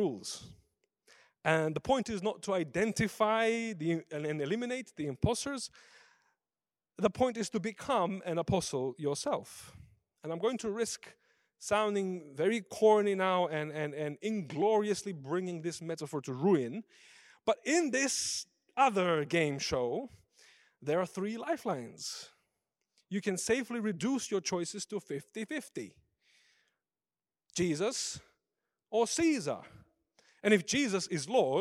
rules. And the point is not to identify the, and eliminate the imposters. The point is to become an apostle yourself. And I'm going to risk sounding very corny now and, and, and ingloriously bringing this metaphor to ruin. But in this other game show, there are three lifelines. You can safely reduce your choices to 50 50 Jesus or Caesar. And if Jesus is Lord,